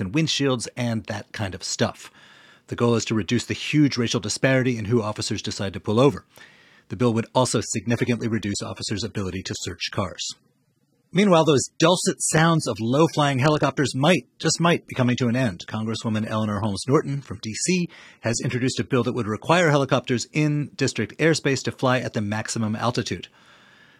and windshields, and that kind of stuff. The goal is to reduce the huge racial disparity in who officers decide to pull over. The bill would also significantly reduce officers' ability to search cars. Meanwhile, those dulcet sounds of low flying helicopters might, just might, be coming to an end. Congresswoman Eleanor Holmes Norton from D.C. has introduced a bill that would require helicopters in district airspace to fly at the maximum altitude.